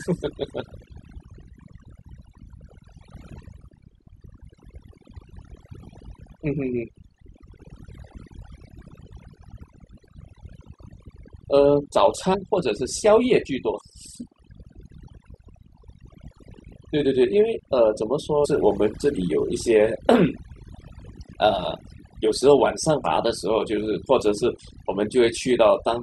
嗯哼哼，呃，早餐或者是宵夜居多。对对对，因为呃，怎么说，是我们这里有一些 呃，有时候晚上啥的时候，就是或者是我们就会去到当